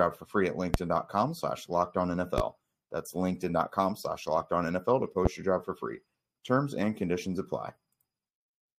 job for free at LinkedIn.com slash NFL. That's LinkedIn.com slash NFL to post your job for free. Terms and conditions apply.